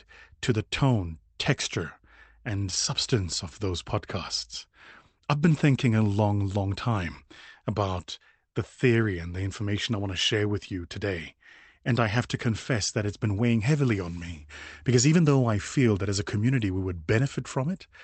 to the tone, texture, and substance of those podcasts. I've been thinking a long, long time about the theory and the information I want to share with you today. And I have to confess that it's been weighing heavily on me, because even though I feel that as a community we would benefit from it,